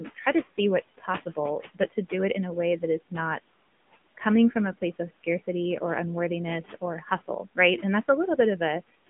try to see what's possible, but to do it in a way that is not coming from a place of scarcity or unworthiness or hustle, right? And that's a little bit of a,